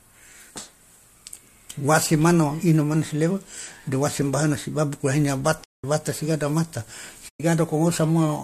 wase mana o ino mane nosi leo de wasi mane nosi babuku akhirnya hingga damata sigado ingosa namo